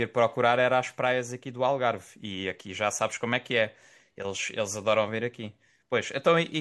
procurar era as praias aqui do Algarve. E aqui já sabes como é que é. Eles, eles adoram vir aqui. Pois, então e, e